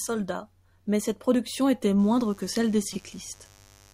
soldats mais cette production était moindre que celle des cyclistes.